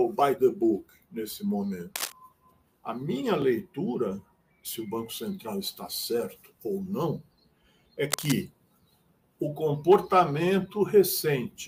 by the book nesse momento? A minha leitura, se o Banco Central está certo ou não, é que o comportamento recente